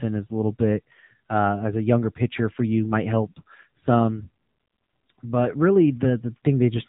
is a little bit uh, as a younger pitcher for you might help some. But really, the the thing they just